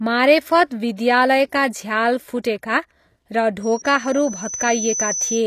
मारेफत विद्यालयका झ्याल फुटेका र ढोकाहरू भत्काइएका थिए।